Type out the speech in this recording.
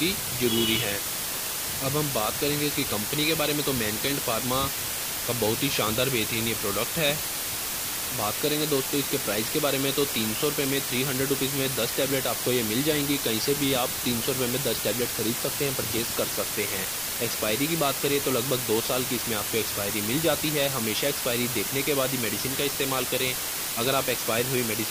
ही ज़रूरी हैं अब हम बात करेंगे इसकी कंपनी के बारे में तो मैनकेंड फार्मा का बहुत ही शानदार बेहतरीन ये प्रोडक्ट है बात करेंगे दोस्तों इसके प्राइस के बारे में तो तीन सौ रुपये में थ्री हंड्रेड रुपीज़ में दस टैबलेट आपको ये मिल जाएंगी कहीं से भी आप तीन सौ रुपये में दस टैबलेट खरीद सकते हैं परचेज़ कर सकते हैं एक्सपायरी की बात करें तो लगभग दो साल की इसमें आपको एक्सपायरी मिल जाती है हमेशा एक्सपायरी देखने के बाद ही मेडिसिन का इस्तेमाल करें अगर आप एक्सपायर हुई मेडिसिन